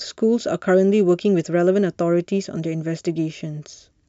schools are currently working with relevant authorities on their investigations